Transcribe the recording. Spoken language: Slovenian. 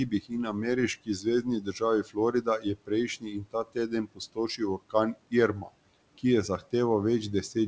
Karibih in ameriški zvezni državi Florida je prejšnji in ta teden pustošil orkan Irma, ki je zahteval več deset